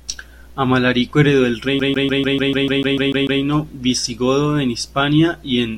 Amalarico heredó el reino visigodo en Hispania y en